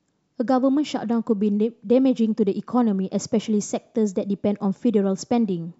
a government shutdown could be damaging to the economy especially sectors that depend on federal spending